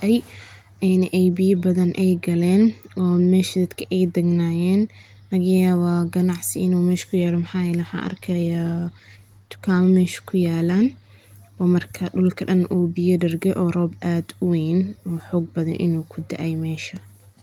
ena ay biya badan ay qalen, ona mesha dadka ay dagnayen, lagayawa ganacsi inay mesha kuyalo waxan arkaya tukama mesh kuualan, oo marka biya badan kuyalaan, oo roob aad uwen oo hog badan inu kudaay mesha.